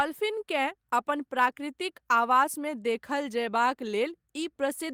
डॉल्फिनकेँ अपन प्राकृतिक आवासमे देखल जयबाक लेल ई प्रसिद्ध